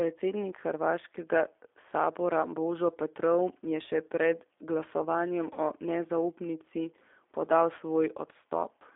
Predsednik hrvaškega sabora Božo Petrov je še pred glasovanjem o nezaupnici podal svoj odstop.